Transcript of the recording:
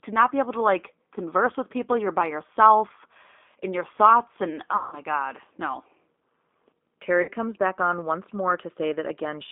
To not be able to like converse with people, you're by yourself, in your thoughts, and oh my god, no. Terry comes back on once more to say that again she